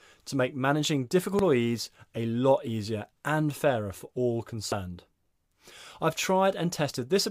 to make managing difficult employees a lot easier and fairer for all concerned. I've tried and tested this